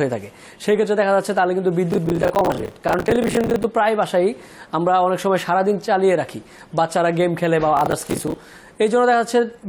হয়ে থাকে সেই ক্ষেত্রে দেখা যাচ্ছে তাহলে কিন্তু বিদ্যুৎ বিলটা কম আসবে কারণ টেলিভিশন কিন্তু প্রায় বাসায় আমরা অনেক সময় সারাদিন চালিয়ে রাখি বাচ্চারা গেম খেলে বা আদার্স কিছু এই জন্য দেখা যাচ্ছে